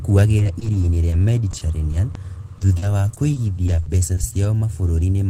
Makuagĩra Iria-inĩ rĩa Mediterranean thutha wa kũigithia mbeca ciao mabũrũri-inĩ